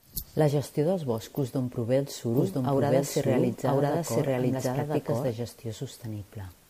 La gestió dels boscos d'on prové el suro haurà de ser realitzada d'acord amb les pràctiques de gestió sostenible.